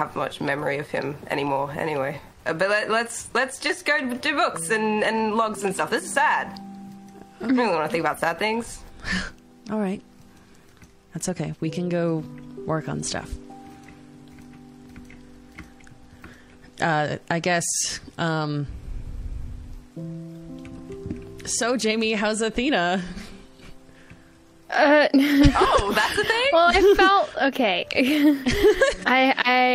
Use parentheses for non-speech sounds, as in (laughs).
have much memory of him anymore. Anyway. Uh, but let, us let's, let's just go do books and, and logs and stuff. This is sad. I don't really want to think about sad things. (laughs) All right. That's okay. We can go work on stuff. Uh, I guess, um... So, Jamie, how's Athena? Uh, (laughs) oh, that's the thing? Well, it felt... Okay. (laughs) I...